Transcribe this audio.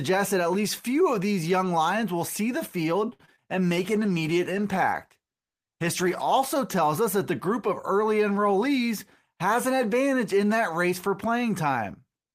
suggests that at least few of these young Lions will see the field and make an immediate impact. History also tells us that the group of early enrollees has an advantage in that race for playing time.